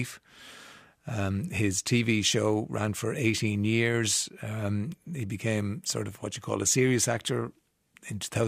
Um, his TV show ran for 18 years. Um, he became sort of what you call a serious actor. In